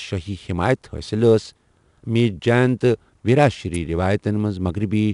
شٲہی حمایت حٲصل ٲس، مِیجہِ جین تہٕ ویراشیوا رٮ۪وایتَن منٛز مغربی